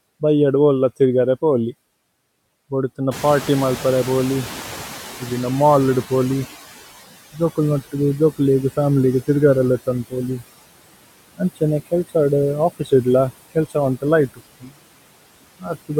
ഭ്യേ അദു ഓല്ല ഥിര്ഗരേ പോലി। പര്ത്യ് മല് പരേ പോലി। ഇജ്ജിന്ദ മല്ല് ഇദ്ദ പോലി। ജോകേ ലേഗേ ഫമില്യ് കേ ഥിര്ഗരേ ലേതന് പോലി। അന്ഛേ നേ കേല്സ അദ്ദു ഓഫ്ഫിചേ ഇദ്ദ ല। കേല്സ വന്തേ ലിഘ്ത് ഉപ്പുന്ദു। അത്ത